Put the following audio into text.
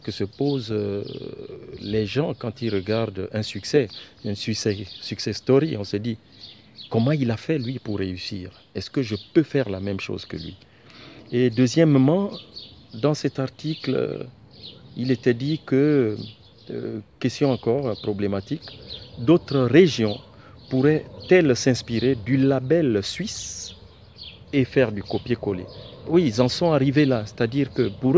que se posent euh, les gens quand ils regardent un succès, un succès, success story. On se dit, comment il a fait lui pour réussir Est-ce que je peux faire la même chose que lui Et deuxièmement, dans cet article, il était dit que, euh, question encore problématique, d'autres régions pourraient-elles s'inspirer du label suisse et faire du copier-coller. Oui, ils en sont arrivés là, c'est-à-dire que pour